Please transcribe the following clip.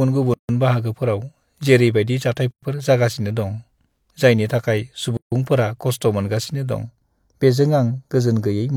गुबुन-गुबुन बाहागोफोराव जेरै बायदि जाथायफोर जागासिनो दं, जायनि थाखाय सुबुंफोरा खस्थ मोनगासिनो दं, बेजों आं गोजोन गैयै